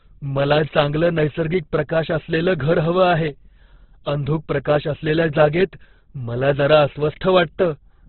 "मला चांगलं नैसर्गिक प्रकाश असलेलं घर हवं आहे, अंधुक प्रकाश असलेल्या जागेत मला जरा अस्वस्थ वाटतं."